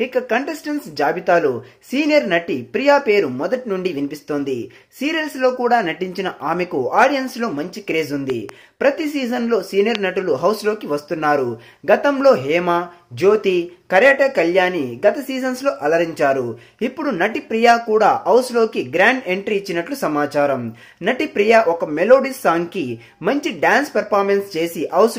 ఇక కంటెస్టెంట్స్ జాబితాలో సీనియర్ నటి ప్రియా పేరు మొదటి నుండి వినిపిస్తోంది సీరియల్స్ లో కూడా నటించిన ఆమెకు ఆడియన్స్ లో మంచి క్రేజ్ ఉంది ప్రతి సీజన్ లో సీనియర్ నటులు హౌస్ లోకి వస్తున్నారు గతంలో హేమ జ్యోతి కరేట కళ్యాణి గత సీజన్స్ లో అలరించారు ఇప్పుడు నటి ప్రియా కూడా హౌస్ లోకి గ్రాండ్ ఎంట్రీ ఇచ్చినట్లు సమాచారం నటి ప్రియా ఒక మెలోడీ కి మంచి డాన్స్ పెర్ఫార్మెన్స్ చేసి హౌస్